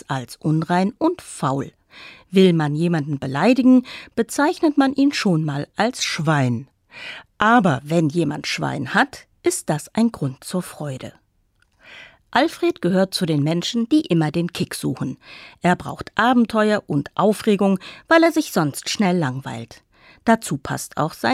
als unrein und faul. Will man jemanden beleidigen, bezeichnet man ihn schon mal als Schwein. Aber wenn jemand Schwein hat, ist das ein Grund zur Freude. Alfred gehört zu den Menschen, die immer den Kick suchen. Er braucht Abenteuer und Aufregung, weil er sich sonst schnell langweilt. Dazu passt auch sein